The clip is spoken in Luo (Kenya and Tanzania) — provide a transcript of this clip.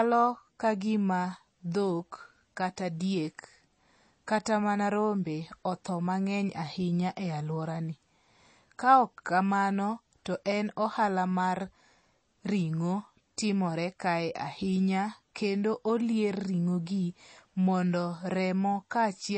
ka gima thok kata diek kata mana rombe otho mange'ny ahinya e aluorani, ka ok kamano to en ahala mar ringo' timore kae ahinya, kendo olier ringo'gi mondo remo kachiel